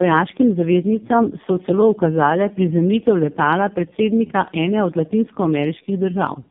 Vojaškim zaveznicam so celo ukazale prizemljitev letala predsednika ene od latinskoameriških držav.